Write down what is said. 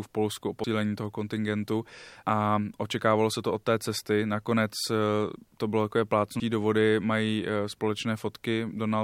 v Polsku, o posílení toho kontingentu a očekávalo se to od té cesty. Nakonec eh, to bylo takové plácnutí do vody, mají eh, společné fotky Donald